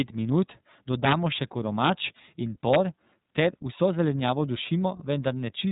pet minut, dodamo še koromač in por ter vso zelenjavo dušimo, vendar ne